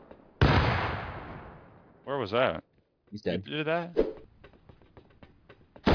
Where was that? He's dead. You did that?